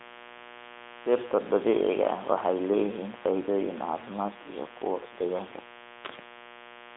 Dhirta dabiiciga ah waxay leeyihiin faa'iidooyin caafimaad iyo kuwo deegaanka.